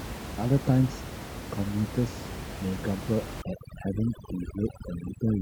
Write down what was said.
other times commuters may grumble at having to wait a little